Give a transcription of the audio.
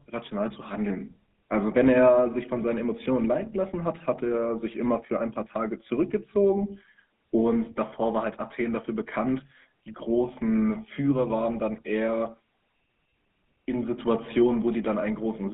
rational zu handeln. Also wenn er sich von seinen Emotionen leiten lassen hat, hat er sich immer für ein paar Tage zurückgezogen. Und davor war halt Athen dafür bekannt. Die großen Führer waren dann eher in Situationen, wo die dann einen großen